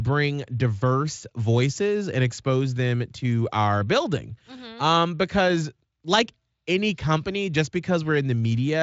bring diverse voices and expose them to our building. Mm-hmm. Um, because, like any company, just because we're in the media